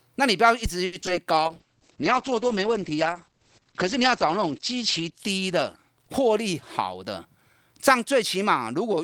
那你不要一直去追高，你要做多没问题啊。可是你要找那种极其低的、获利好的。这样最起码，如果